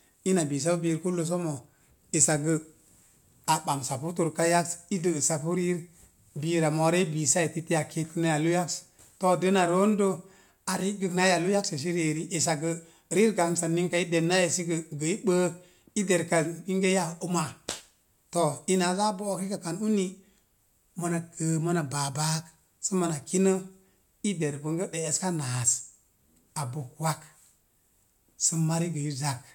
Ina biisapu biir kullo sommo, esak gə a ɓamsapu torka yaks, i də'əsapu riik bilra mo̱o̱rə i biisa etiti a kinkən yalu yaks. To, dəna roondə a ri'gək naa yalu yaksesi ri'eri, esakgə riir gangsa ninka i derna esi gə gə i bəək i derka inge yaa uma. To, ina a zaa bo̱'ok rikallan uni, mona gəə mona baa baak, sə mona kinə, i dev bonge ɗe'eska naas. A bok wak sə marigə i zak